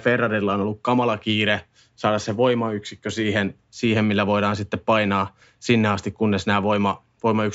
Ferrarilla on ollut kamala kiire – saada se voimayksikkö siihen, siihen, millä voidaan sitten painaa sinne asti, kunnes nämä voima,